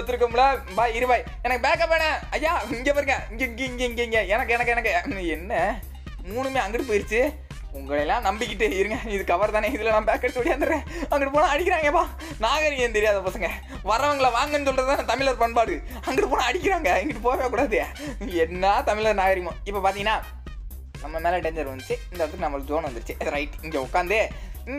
வச்சிருக்கோம்ல பா இருபாய் எனக்கு பேக்கப் வேணேன் ஐயா இங்கே பாருங்க இங்கே இங்கே இங்கே இங்கே இங்கே எனக்கு எனக்கு எனக்கு என்ன மூணுமே அங்கிட்டு போயிடுச்சு உங்களெல்லாம் நம்பிக்கிட்டு இருங்க இது கவர் தானே இதில் நான் பேக்கெட் சொல்லி வந்துடுறேன் அங்கிட்டு போனால் அடிக்கிறாங்கப்பா நாகரிகம் தெரியாத பசங்க வரவங்களை வாங்கன்னு சொல்கிறது தான் தமிழர் பண்பாடு அங்கிட்டு போனால் அடிக்கிறாங்க இங்கிட்டு போகவே கூடாது என்ன தமிழர் நாகரிகம் இப்போ பார்த்தீங்கன்னா நம்ம மேலே டேஞ்சர் வந்துச்சு இந்த இடத்துக்கு நம்மளுக்கு ஜோன் வந்துருச்சு ரைட் இங்கே உட்காந்து